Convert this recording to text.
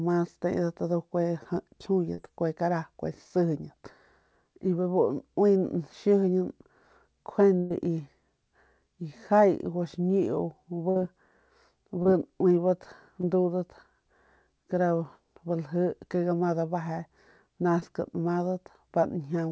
mas tedat kue mjau nkjiuyet kue kara kue sasijiñat y bebu nauin naxijiñan kjuende y jay guaxñiu bi nubit ndudat kara balji ke gama dabejent nask nmadat pa njiaung